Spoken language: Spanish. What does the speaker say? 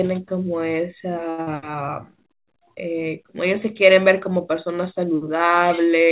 tienen como esa, eh, como ellos se quieren ver como personas saludables